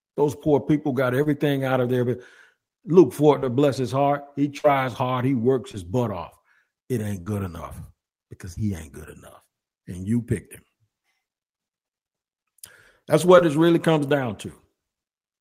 Those poor people got everything out of there, but Luke Fortner, bless his heart, he tries hard, he works his butt off. It ain't good enough because he ain't good enough. And you picked him. That's what this really comes down to.